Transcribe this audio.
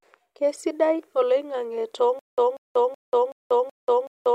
kesidai oloingange too